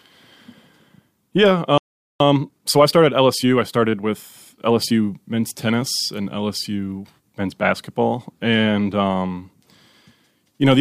Yeah. Um, so I started LSU. I started with LSU men's tennis and LSU men's basketball. And, um, you know,